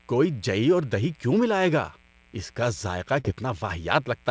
کوئی جئی اور دہی کیوں ملائے گا؟ اس کا ذائقہ کتنا واہیات لگتا